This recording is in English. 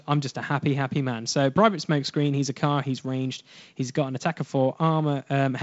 am just a happy, happy man. So, Private Smokescreen, he's a car, he's ranged, he's got an attack of four, armor, um,